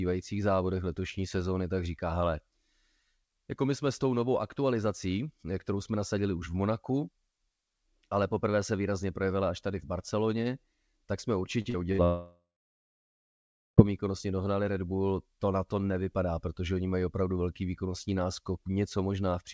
zbývajících závodech letošní sezóny, tak říká, hele, jako my jsme s tou novou aktualizací, kterou jsme nasadili už v Monaku, ale poprvé se výrazně projevila až tady v Barceloně, tak jsme určitě udělali bychom výkonnostně dohnali Red Bull, to na to nevypadá, protože oni mají opravdu velký výkonnostní náskok, něco možná v